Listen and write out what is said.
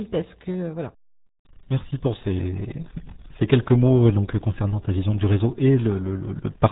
parce que euh, voilà. Merci pour ces, quelques mots concernant ta vision du réseau et le, le